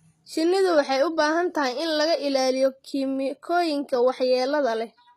Shinnidu waxay u baahan tahay in laga ilaaliyo kiimikooyinka waxyeelada leh.